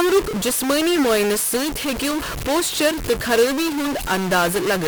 کمرُک جسمٲنی معائنہٕ سۭتۍ ہٮ۪کَو پوسچَر تہٕ خرٲبی ہُنٛد انٛدازٕ